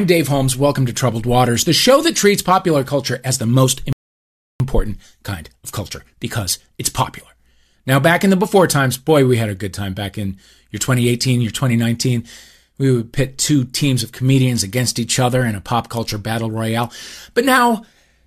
Dave Holmes. Welcome to Troubled Waters, the show that treats popular culture as the most important kind of culture because it's popular. Now, back in the before times, boy, we had a good time back in your 2018, your 2019. We would pit two teams of comedians against each other in a pop culture battle royale. But now,